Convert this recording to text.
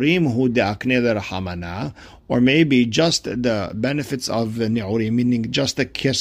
who de'akne hamana, or maybe just the benefits of ne'urim, meaning just the kesef